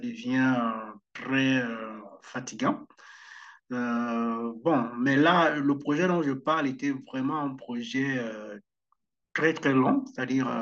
devient euh, très euh, fatigant. Euh, bon, mais là, le projet dont je parle était vraiment un projet euh, très, très long, c'est-à-dire euh,